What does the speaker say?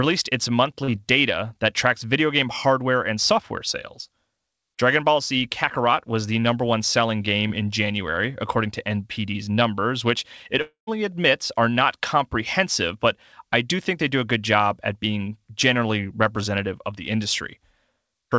released its monthly data that tracks video game hardware and software sales. Dragon Ball Z Kakarot was the number one selling game in January, according to NPD's numbers, which it openly admits are not comprehensive, but I do think they do a good job at being generally representative of the industry. For